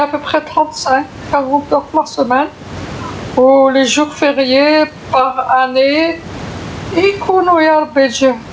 خمسا وثلاثين، أربعين ساعة في الأسبوع، و أيام الأعيادفي السنة يكونو يا ربي جيهة